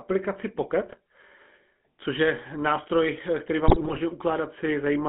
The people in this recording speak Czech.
aplikaci Pocket což je nástroj, který vám umožňuje ukládat si